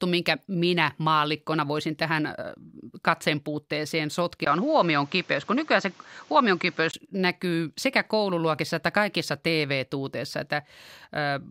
minkä minä maallikkona voisin tähän katseen puutteeseen sotkea, on huomion kipeys. Kun nykyään se huomion kipeys näkyy sekä koululuokissa että kaikissa TV-tuuteissa, että